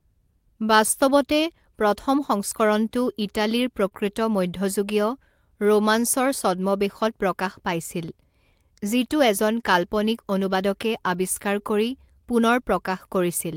বাস্তৱতে, প্ৰথম সংস্কৰণটো ইটালীৰ প্ৰকৃত মধ্যযুগীয় ৰোমাঞ্চৰ ছদ্মৱেশত প্ৰকাশ পাইছিল, যিটো এজন কাল্পনিক অনুবাদকে আৱিষ্কাৰ কৰি পুনৰ প্ৰকাশ কৰিছিল।